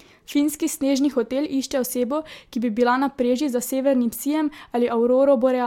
Finski snežni hotel išče osebo, ki bi bila na preži za severnim sijem ali auroro